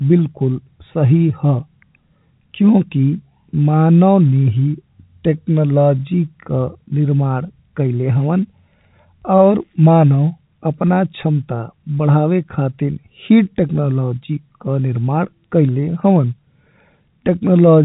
बिलकुल सही हवे। क्योंकि मानव ने ही टेक्नोलॉजी का निर्माण कईले हवन और मानव अपना क्षमता बढ़ावे खातिर ही टेक्नोलॉजी का निर्माण कईले हवन। टेक्नोलॉजी